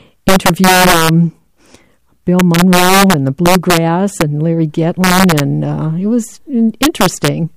interview um, Bill Monroe and the Bluegrass and Larry Gatlin, and uh, it was interesting.